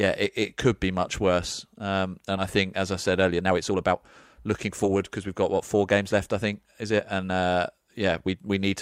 yeah, it, it could be much worse. Um, and think, as I said earlier, now it's all about looking forward because we've got what four games left, I think, is it? And uh, yeah, we we need